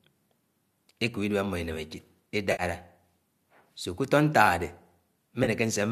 ékób, idém am̃o ìnéméchid èdáká kú-utó nták adé mmé néké nsè